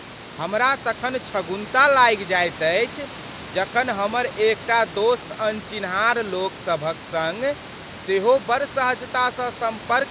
हमरा तखन छगुन्ता लागि जाइत अछि जखन हमर एकटा दोस्त अनचिन्हार लोक सभक सङ्ग सेहो बड़ सहजतासँ सम्पर्क